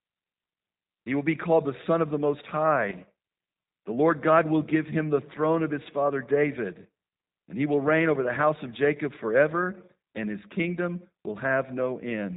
He will be called the Son of the Most High. The Lord God will give him the throne of his father David, and he will reign over the house of Jacob forever, and his kingdom will have no end.